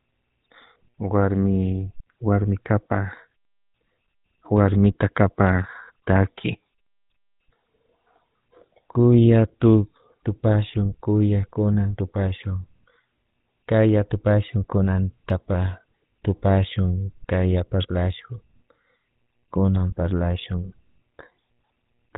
warmi warmi kapak warmita kapak taki kuyak tu tupashun kuyakunan tupashun kayantupashun kunantapak tupashun kaya parlashun kunan parlashun